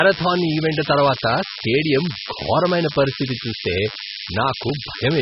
Marathon event తర్వాత stadium ఘోరమైన పరిస్థితి చూస్తే నాకు భయమేసింది.